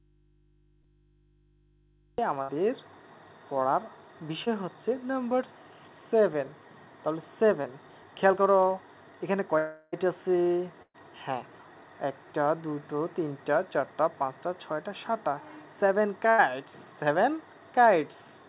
আমাদের পড়ার বিষয় হচ্ছে নাম্বার সেভেন তাহলে সেভেন খেয়াল করো এখানে কয়টা কাইট আছে হ্যাঁ একটা দুটো তিনটা চারটা পাঁচটা ছয়টা সাতটা সেভেন কাইটস সেভেন কাইটস